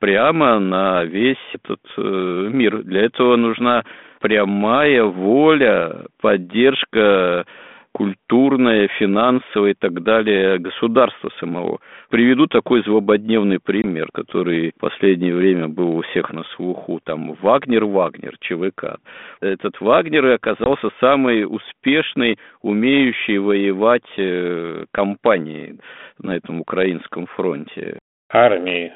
прямо на весь этот э, мир. Для этого нужна прямая воля, поддержка культурное, финансовое и так далее государство самого. Приведу такой злободневный пример, который в последнее время был у всех на слуху. Там Вагнер, Вагнер, ЧВК. Этот Вагнер и оказался самой успешной, умеющей воевать э, компанией на этом украинском фронте. Армии